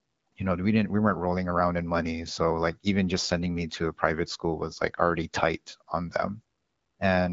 you know, we didn't we weren't rolling around in money. So like even just sending me to a private school was like already tight on them. And